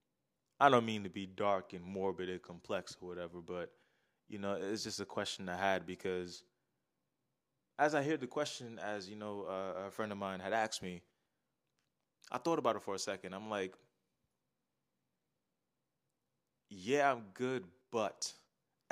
I don't mean to be dark and morbid and complex or whatever, but you know, it's just a question I had because as I heard the question, as you know, uh, a friend of mine had asked me, I thought about it for a second. I'm like, yeah, I'm good, but I